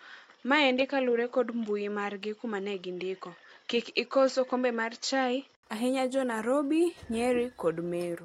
Maendi kalure kod mbui margi kuma negindiko, "kik ikos okombe mar chai, ahinya jo Nairobi, Nyeri kod Meru."